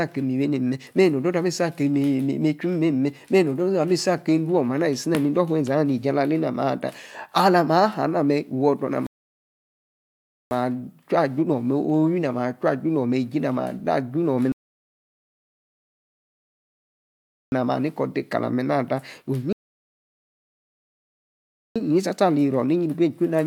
aki-miwinem-mer, mememr na-odor dor abi-si akim mer, memer odor-dor, abi si aki ne-echu imimem, odor-dor abi si aki bua, nede-woma amah, yeji alah-lona mer ada, all lah, ma-ha na-mer, wodar na-ma, atu aju no-owi na-ma ha, ni kor dekalam, iyi-yi sta-sta ali ru-ni iri